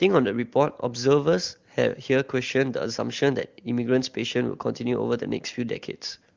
on the report observers here questioned the assumption that immigration patient will continue over the next few decades